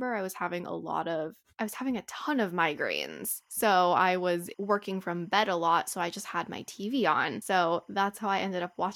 I was having a lot of, I was having a ton of migraines. So I was working from bed a lot. So I just had my TV on. So that's how I ended up